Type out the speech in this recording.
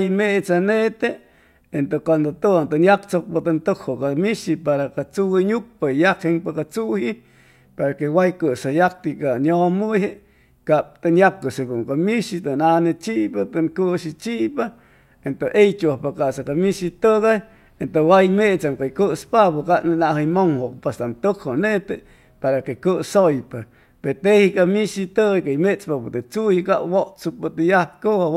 mecha nete entʉ cuandu tʉwan tʉn yagchʉcpa ten tʉkjʉ ca mishi para ca chuc hʉy nucpa hʉy yagjeŋpa chuji para que way cʉsʉ yacti can yʉmʉyje cap tʉn yacʉsʉypaam ca mishi tʉn ane chipa tʉn cʉshi chipa entʉ heychu ajpa ca'sa ca mishitʉgay entʉ way mechaam cay cʉspapʉ naj hʉy mʉŋjʉcpaam tʉkjʉ nete para que cʉsʉypa pe teji ca mishi quey mechpapʉ te chuguis cap wʉtsucpa te yajcʉjʉ